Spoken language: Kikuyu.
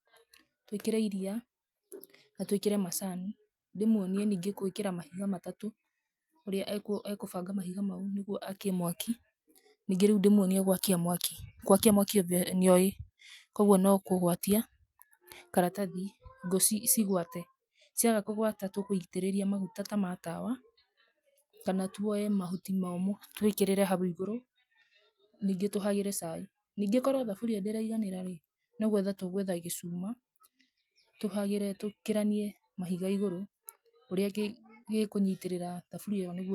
twĩkĩre iria na twĩkĩre macini, ndĩmwonie ningĩ, gwĩkĩra mahiga matatũ, ũrĩa e kũbanga mahiga macio niguo akie mwaki, ningĩ rĩu ndĩmwonie gwakia mwaki, gwakia mwaki nĩoĩ, kwoguo no kũgwatia karatathi ngũ ci gwate, ciaga kũgwata tũgũitĩrĩria maguta ta matawa kana twoe mahuti momũ twĩkĩrĩre hau igũrũ ningĩ tũhagĩre chai, ningĩ korwo thuburia ndĩraiganĩra rĩ, no gwetha tũgwetha gĩcuma tũhagĩre, tũkĩranie mahiga igũrũ, ũrĩa gĩkũnyitĩrĩra thaburia ĩyo nĩguo